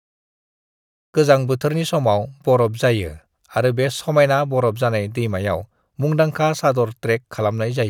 ज़ांस्करआ गोजां बोथोरनि समाव बर'फ जायो आरो बे समायना बर'फ जानाय दैमायाव मुंदांखा चादर ट्रेक खालामनाय